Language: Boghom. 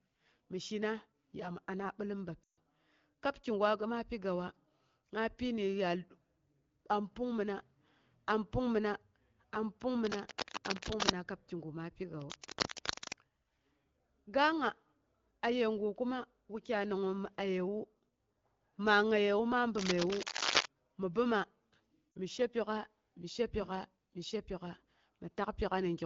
mishina yami ana bilom bapyi. Kab kigwa ma pigawa maa pi mi ya an pungmina am pungmina, an pungmina kab kigu ma pigawu. Ga nga a yegu kuma wukyai nangngoom mi ayewu, ma ngayewu ma bəoməiwu ma bəoma mi shepyok'a mi shepyon'a mi shepyok'a mi tak pyok'a ni